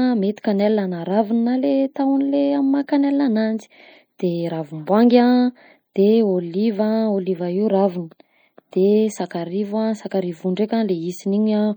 mety cannelle na raviny na le tahony le amin'ny maha cannelle ananjy, de ravim-boangy a, de ôliva, ôliva io raviny, de sakarivo a, sakarivo io ndraika le hisiny igny